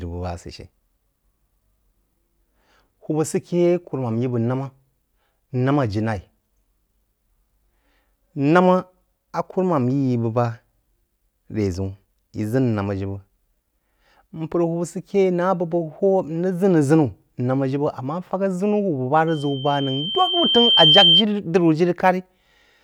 bəg ba sə shə. Hūwūb sə ké yeí kùrúmām yí bəg namā, nāmā a ji naī, namā a kùrúmām yī yí bəg ba rē ʒəun-ī ʒən nàmā jibə. Mpər – hūwūb sə kē yeī n’əgh ma bəg bəgk hō. Rəg ʒən-a-ʒənú namā jibə, ammá fak aʒənu hūwūb ma rəg ʒəu ba anōu dōd wú t’əngh – a ják jiri diri wú jiri-kàrí